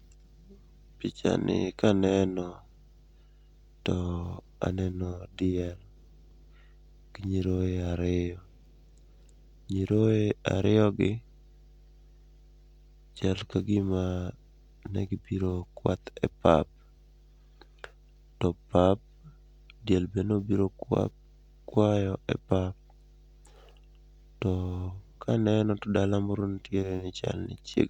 Pichani kaneno to aneno diel, gi nyiroye ariyo, nyiroye ariyogi chal ka gima negi biro kwath epap, to pap ,diel be nobiro kwayo e pap, to kaneno to dala moro nitie, chalni chiegni